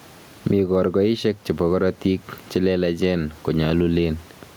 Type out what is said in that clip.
mi korgoishek che bo korotik che lelachen ko nyalulen